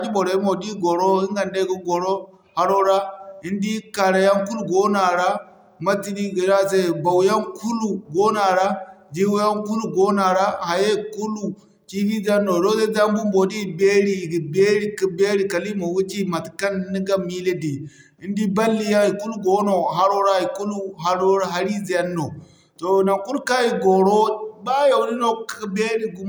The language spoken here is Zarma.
boray mo da i gwaro ɲgay day ga gwaro haro ra, ni di kaaray yaŋ kulu goono haro ra, mate no i ga ne ase bau yaŋ kulu goono a ra, jiwayaŋ kulu goono a ra, hayay kulu ciifi ize yaŋ no. Roze ize yaŋ bumbo da i beeri i ga beeri ka beeri kala i ma wuce matekaŋ ni ga beeri din. Ni di balli yaŋ i kulu goono haro ra ikulu haro harize yaŋ no. Toh naŋ kulu kaŋ i gwaro ba yawni no ka beeri gumo